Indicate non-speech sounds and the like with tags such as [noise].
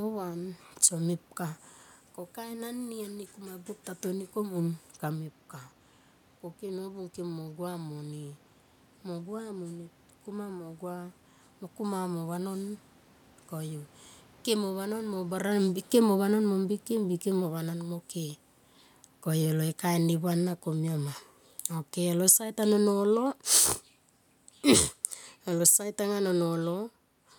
kumavan son mepka ko kain ani, ani kumabuop ta toni komun kamepka koke nobung ke mo gua mone mo gua mone kuma mo gua mo kuma mo vanon koyu. Kemo vanon mo bara kemo vanon mo mbike mo vanon me ke koyu alo ne kain neva na komia nama. Ok alo sait ano nolo [noise] anga lo sait anga no nolo